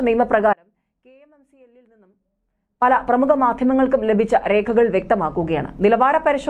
നിയമപ്രകാരം പല പ്രമുഖ മാധ്യമങ്ങൾക്കും ലഭിച്ച രേഖകൾ വ്യക്തമാക്കുകയാണ് നിലവാര